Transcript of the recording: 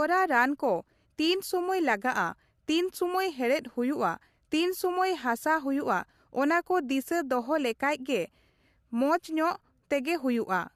ᱡᱚᱨᱟ ᱨᱟᱱ ᱠᱚ ᱛᱤᱱ ᱥᱩᱢᱟᱹᱭ ᱞᱟᱜᱟᱜᱼᱟ ,ᱛᱤᱱ ᱥᱩᱢᱟᱹᱭ ᱦᱮᱲᱦᱮᱫ ᱦᱩᱭᱩᱜᱼᱟ, ᱛᱤᱱ ᱥᱩᱢᱟᱹᱭ ᱦᱟᱥᱟ ᱦᱩᱭᱩᱜᱼᱟ ᱚᱱᱟᱠᱚ ᱫᱤᱥᱟᱹ ᱫᱚᱦᱚ ᱞᱮᱠᱷᱟᱡ ᱜᱮ ᱢᱚᱪᱧᱚᱜ ᱛᱮᱜᱮ ᱦᱩᱭᱩᱜᱼᱟ ᱾